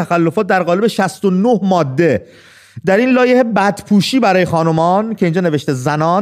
تخلفات در قالب 69 ماده در این لایحه بدپوشی برای خانمان که اینجا نوشته زنان